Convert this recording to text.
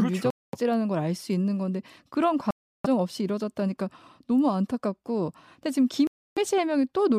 그렇죠. 유적지라는 걸 알 수 있는 건데 그런 과정 없이 이뤄졌다니까 너무 안타깝고 근데 지금 김일시 해명이 또